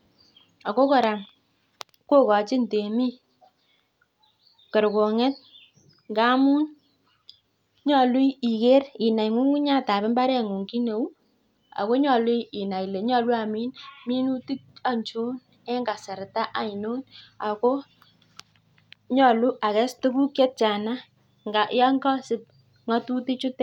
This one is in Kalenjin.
Ako kora kokochin temik kerkon'get ngamun nyolu inai ng'ung'unyatab mbareny'ung kit neu. ako nyolu inai ile nyolu amin minutik aichon en kasarta ainon ako nyalu akeses tukuk chetiana yon kasip ng'atutik chutok.